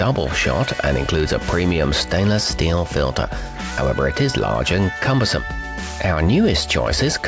double shot and includes a premium stainless steel filter. However, it is large and cumbersome. Our newest choices can